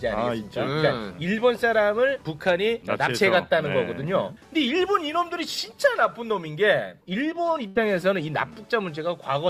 아, 아니겠습니까? 아, 그러니까 일본 사람을 북한이 납치해 갔다는 네. 거거든요. 근데 일본 이놈들이 진짜 나쁜 놈인 게 일본 입장에서는 이 납북자 문제가 과거사